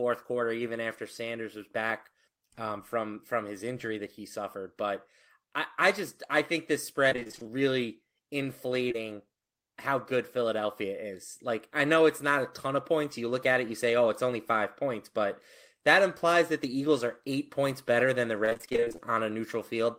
fourth quarter, even after Sanders was back um, from from his injury that he suffered. But I, I just I think this spread is really inflating how good Philadelphia is. Like, I know it's not a ton of points. You look at it, you say, oh, it's only five points, but that implies that the Eagles are eight points better than the Redskins on a neutral field.